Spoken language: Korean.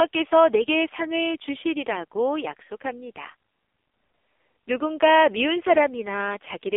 여호와께서 내게 상을 주시리라고 약속합니다. 누군가 미운 사람이나 자기를